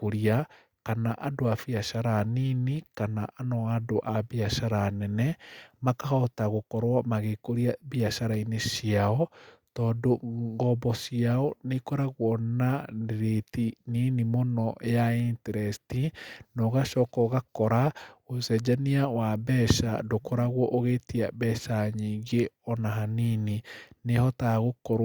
kana andũ a biacara nini, kana ona andũ a biacara nene, makahota gũkorwo magĩkũria mbiacarainĩ ciao, tondũ ngombo ciao nĩikoragwo na rĩti nini mũno ya interest[ca] na ũgacoka ũgakora ũcenjania wa mbeca ndũkoragwo ũgĩtia mbeca nyingĩ ona hanini. Nĩhotaga gũkorwo